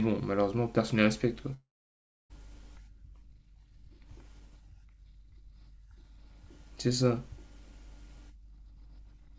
bon, malheureusement, personne ne la respecte, quoi. C'est ça,